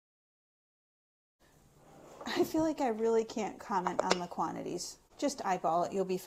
I feel like I really can't comment on the quantities. Just eyeball it, you'll be